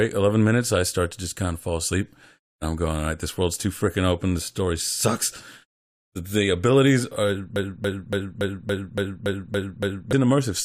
great. 11 minutes, I start to just kind of fall asleep. And I'm going, all right, this world's too freaking open. The story sucks the abilities are an immersive